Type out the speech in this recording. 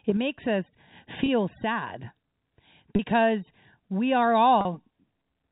It makes us feel sad because we are all